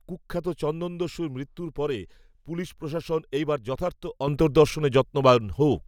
কূখ্যাত চন্দনদস্যুর মৃত্যুর পরে, পুলিশপ্রশাসন, এই বার, যথার্থ অন্তদর্র্শনে, যত্নবান হউক